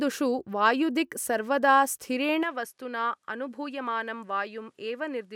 वायुदिक् सर्वदा स्थिरेण वस्तुना अनुभूयमानं वायुम् एव